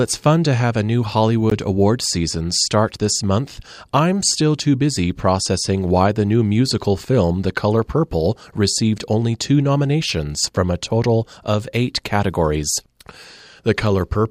it's fun to have a new Hollywood award season start this month, I'm still too busy processing why the new musical film The Color Purple received only two nominations from a total of eight categories. The Color Purple